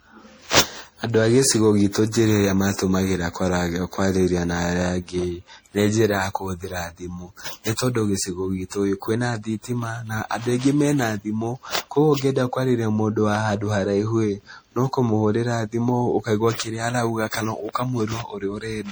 Andũ a gĩcigo gitũ njĩra ĩrĩa matũmagĩra kwaraga kwarĩria na arĩa angĩ-ĩ, nĩ njĩra ya kũhũthĩra thimũ, nĩ tondũ gĩcigo gitũ-ĩ, kwĩna thitima na andũ aingĩ mena thimũ. Kuoguo ũngĩenda kwarĩria mũndũ wa haraihu-ĩ, no kũmũhũrĩra thimũ ũkaigua kĩrĩa arauga kana ũkamwĩra ũrĩa ũrenda,